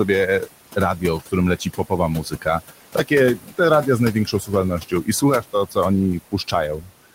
sobie radio, w którym leci popowa muzyka, takie te radia z największą słuchalnością i słuchasz to, co oni puszczają